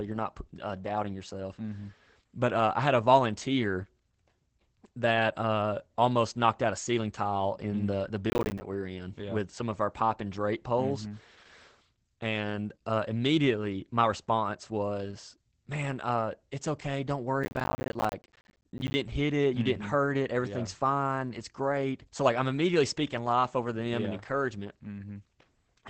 you're not uh, doubting yourself. Mm-hmm. But uh, I had a volunteer that uh, almost knocked out a ceiling tile in mm the, the building that we were in yeah. with some of our pipe and drape poles. Mm-hmm. And uh, immediately my response was, man, uh, it's okay. Don't worry about it. Like, you didn't hit it, you mm didn't mm-hmm. hurt it, everything's yeah. fine, it's great. So, like, I'm immediately speaking life over them yeah. and encouragement. Mm-hmm.